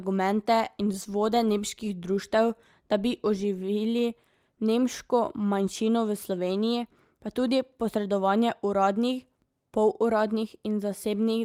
argumente in vzvode nemških društev, da bi oživili nemško manjšino v Sloveniji, pa tudi posredovanje uradnih, poluradnih in zasebnih